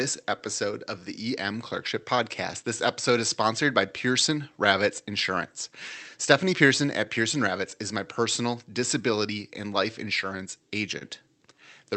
this episode of the EM Clerkship Podcast. This episode is sponsored by Pearson Ravitz Insurance. Stephanie Pearson at Pearson Ravitz is my personal disability and life insurance agent. The